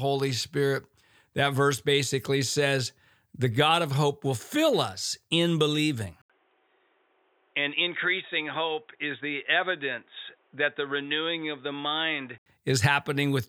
Holy Spirit. That verse basically says, the God of hope will fill us in believing. And increasing hope is the evidence that the renewing of the mind is happening with